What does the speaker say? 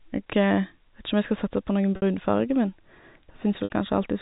Jeg vet ikke om jeg skal satse på noen brunfarge, men der finnes kanskje alltid